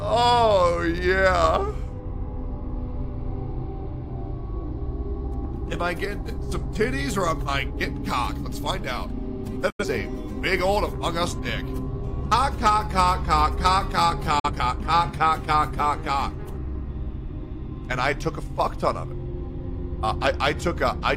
Oh, yeah. Am I getting some titties or am I getting cock? Let's find out. That a big old Among Us dick. Cock, cock, cock, cock, cock, cock, cock, cock, cock, cock, cock, cock, cock. And I took a fuck ton of it. Uh, I, I took a I